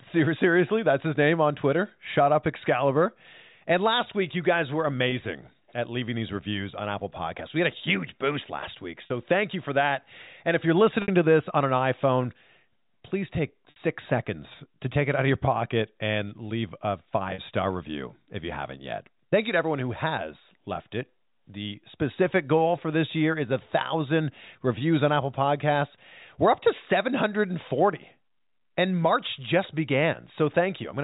Seriously, that's his name on Twitter. Shut Up Excalibur. And last week, you guys were amazing at leaving these reviews on Apple Podcasts. We had a huge boost last week. So thank you for that. And if you're listening to this on an iPhone, please take six seconds to take it out of your pocket and leave a five star review if you haven't yet. Thank you to everyone who has left it the specific goal for this year is a thousand reviews on Apple Podcasts. We're up to 740. And March just began. So thank you. I'm going